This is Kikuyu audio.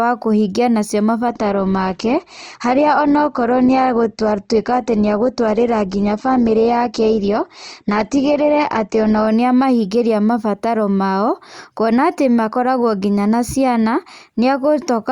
wa kũhingia nacio mabataro make, harĩa onakorwo nĩagũtwa tuĩka atĩ nĩegũtwarĩra nginya bamĩrĩ yake irio, natigĩrĩre atĩ onao nĩamahingĩria mabataro mao, kuona atĩ makoragwo nginya na ciana nĩagũtũ